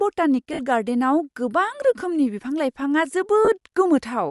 Botanical गार्डेनआव गोबां रोखोमनि बिफां लाइफाङा जोबोद गोमोथाव!